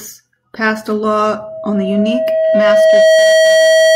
passed a law on the Unique Master Citizen Number.